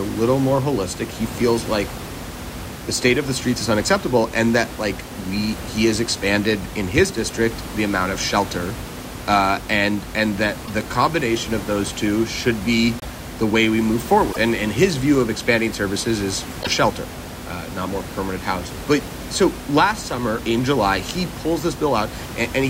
a little more holistic. He feels like the state of the streets is unacceptable and that like we he has expanded in his district the amount of shelter uh, and and that the combination of those two should be the way we move forward. And and his view of expanding services is shelter, uh, not more permanent housing. But so last summer in July, he pulls this bill out and, and